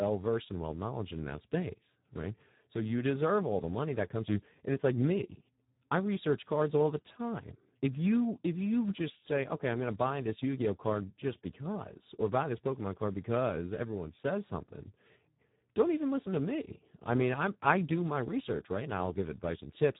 versed and well knowledge in that space right so you deserve all the money that comes to you and it's like me i research cards all the time if you if you just say okay i'm going to buy this yu-gi-oh card just because or buy this pokemon card because everyone says something don't even listen to me i mean i'm i do my research right and i'll give advice and tips